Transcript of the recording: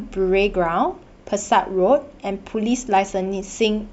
Burial Ground Pesek Road and Police Licensing